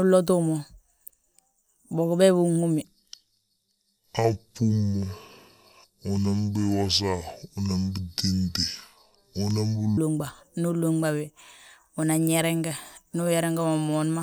loti mo bogo bee bi uhúmi, han búm mo, unan bi wosa, unan bi tínti, unan bi lunɓa. Ndu ulunɓa bi unan yereŋga, ndu uyerenga mo moon ma,